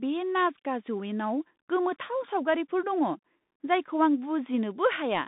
बे नाजका जौयेनाव गोमोथाव सावगारिफोर दङ, जायखौ आं बुजिनोबो हाया!